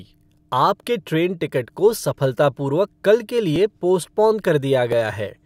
आपके train ticket को सफलतापूर्वक कल के लिए पोस्पोन कर दिया गया है।